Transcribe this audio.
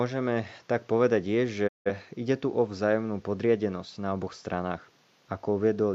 môžeme tak povedať je, že ide tu o vzájomnú podriadenosť na oboch stranách ako uviedol